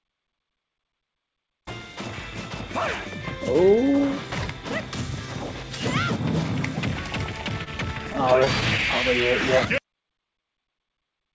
Oh. Oh, yeah, yeah.